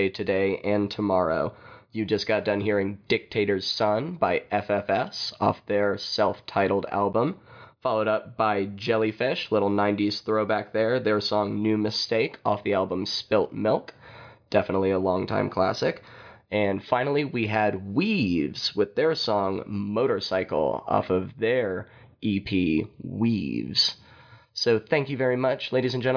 today, and tomorrow. You just got done hearing Dictator's Son by FFS off their self titled album, followed up by Jellyfish, little 90s throwback there, their song New Mistake off the album Spilt Milk. Definitely a long time classic. And finally, we had Weaves with their song Motorcycle off of their EP Weaves. So thank you very much, ladies and gentlemen,